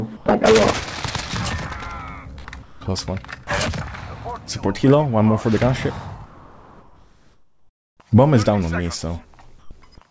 like a lot. Close one. Support Helo, one more for the gunship. Bomb is down on me, so.